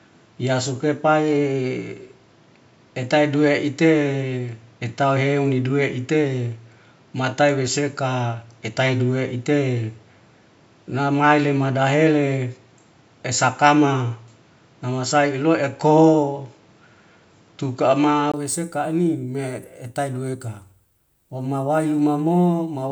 yasoke pai atai due ite itaheu ni due ite matai wiseka etai due ite namaile madahele esakama namsai ilue eko tuka ama weseka ani me etai duweka, omawai luma mo, mawi